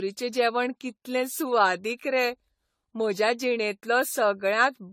जेवण कितलें सुवादीक रे. म्हज्या जिणेंतलो सगळ्यांत